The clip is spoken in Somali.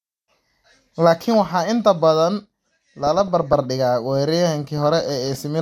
Laakiin waxaa inta badan lala barbar dhigaa weeraryahankii hore ee AC